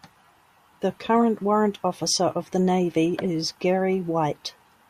The current Warrant Officer of the Navy is Gary Wight.